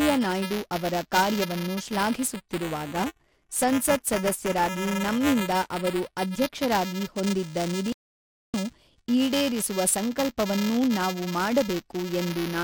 ನಾಯ್ಡು ಅವರ ಕಾರ್ಯವನ್ನು ಶ್ಲಾಘಿಸುತ್ತಿರುವಾಗ, ಸಂಸತ್ ಸದಸ್ಯರಾಗಿ ನಮ್ಮಿಂದ ಅವರು ಅಧ್ಯಕ್ಷರಾಗಿ ಹೊಂದಿದ್ದ ನಿರೀಕ್ಷೆಗಳನ್ನು ಈಡೇರಿಸುವ ಸಂಕಲ್ಪವನ್ನೂ ನಾವು ಮಾಡಬೇಕು ಎಂದು